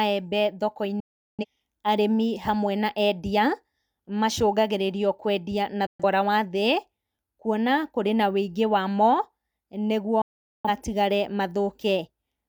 maembe thoko-inĩ, arĩmi hamwe na endia, macungagĩrĩrio kwendia na thogora wathĩ, kuona kũrĩ na wĩingĩ wamo, nĩguo matigatigare mathũke.